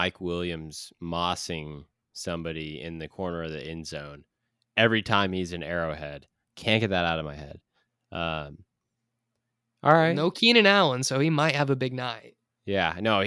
Mike Williams mossing somebody in the corner of the end zone every time he's an arrowhead. Can't get that out of my head. Um, all right. No Keenan Allen, so he might have a big night. Yeah, no,